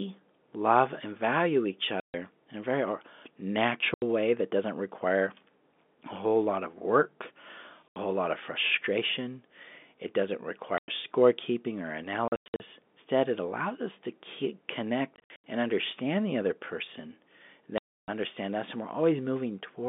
love and value each other in a very natural way that doesn't require a whole lot of work, whole lot of frustration. It doesn't require scorekeeping or analysis. Instead, it allows us to connect and understand the other person, them understand us, and we're always moving towards